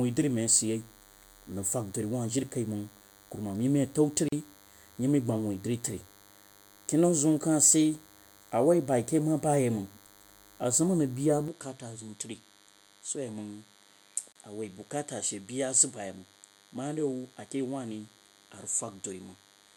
wui dri mai a sidyein rag fag duri wah jin kaimang kuru mam yi maicitao tari nyi gbama wui dri kah kinnau zau kah sidyei awoi bai kema ba yei mang a zim a rag niyu bukatan zjun tari swo a woimang a woi bukata she biya zag bamban mare wuh ake yau wah ri a rəg fag dori məng.